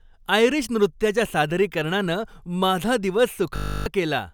Irish नृत्याच्या सादरीकरणानं माझा दिवस सुखाचा केला.